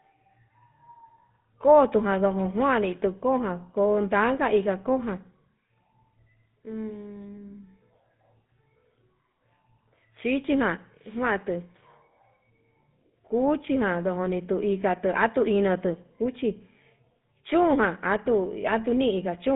kotujan nduju njuan ni koo kojan kontanka, ika koján uun chichijan kuantu uchijan ndonito ijatu atuu inoto cuchi chún ján, atu atuni inka chún